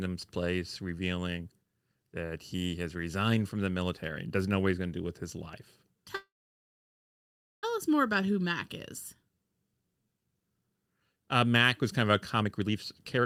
place, revealing that he has resigned from the military and doesn't know what he's going to do with his life. Tell us more about who Mac is. Uh, Mac was kind of a comic relief